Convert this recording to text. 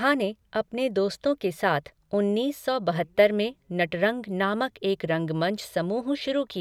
ने अपने दोस्तों के साथ उन्नीस सौ बहत्तर में "नटरंग" नामक एक रंगमंच समूह शुरू